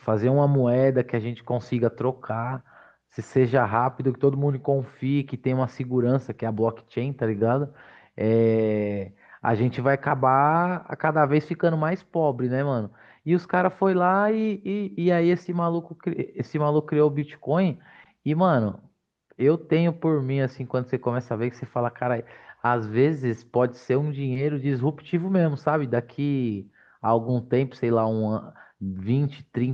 fazer uma moeda que a gente consiga trocar, se seja rápido, que todo mundo confie, que tenha uma segurança, que é a blockchain, tá ligado? É, a gente vai acabar a cada vez ficando mais pobre, né, mano? E os caras foi lá e, e, e aí esse maluco, cri- esse maluco criou o Bitcoin. E, mano, eu tenho por mim, assim, quando você começa a ver, que você fala, cara, às vezes pode ser um dinheiro disruptivo mesmo, sabe? Daqui a algum tempo, sei lá, um, an- 20, 30